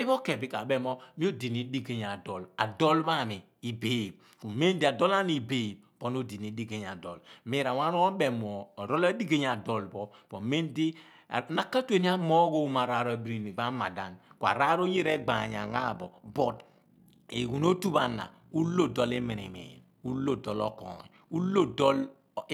pho ken ka bem ni mo mi odini diyey adol adol pho aami i /beeph mem di adol ami i/beeph po na odini digey adol mi ra wa obem mo orio adigey adol pho orol adigey adol pho po amen di na ka/tue ni amoogh ooimo araar abirini pho amalan ku araar oye r egba nyan ghan bo but eghunotu pho ana u /lo do liiminimiin u/lo dol okoony u /lo dol